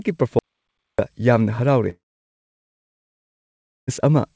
performance ꯑꯗꯨꯗ ꯌꯥꯝꯅ ꯍꯔꯥꯎꯔꯦ bonus ꯑꯃ